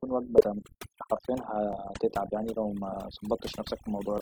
يكون وجبة انت حرفيا هتتعب يعني لو ما ظبطتش نفسك في موضوع